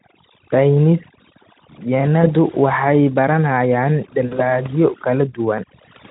Saynis yahanadu waxay baranayaan dalagyo kala duwan.